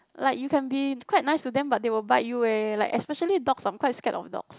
like you can be quite nice to them but they will bite you eh like especially dogs I'm quite scared of dogs